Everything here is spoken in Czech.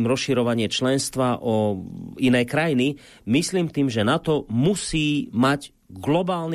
rozširovanie členstva o iné krajiny, myslím tým, že NATO musí mať globálny